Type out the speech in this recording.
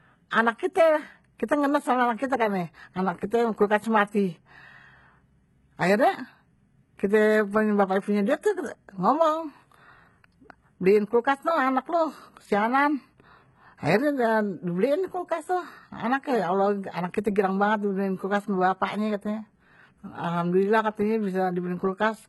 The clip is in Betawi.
anak kite, kite ngenes kan ye anak kite kan ye, anak kite kulkasnye mati, akhirnye kite bapaknye punya duit kite ngomong, beliin kulkas noh anak loe kesianan akhirnye dibeliin kuklas tuh. anaknye, ya allah anak kite girang banget dibeliin kulkas ama bapaknye, alhamdulillah katenye dibeliin kulkas,